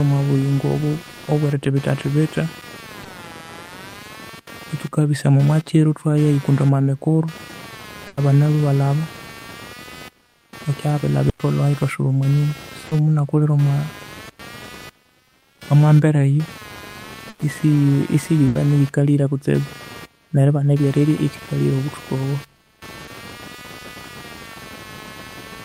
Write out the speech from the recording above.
omwa buyingo obo aobwerithibithathibitha ethukabisama omwa kiro ethwayabisama omwa mikuru abanalhu ebalhaba, bakibya babirilhaba ethwalhwaghu ethwasuba omwa nyumba so munakulhira omwa omwa mibere eyu esi- esiyuwene eghikalhire kutsibu neribana ebyerirya erikalhire obuthuku obo.